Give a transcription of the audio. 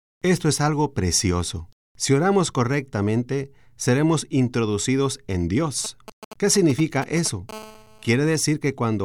Esto es algo precioso. Si oramos correctamente, seremos introducidos en Dios. ¿Qué significa eso? Quiere decir que cuando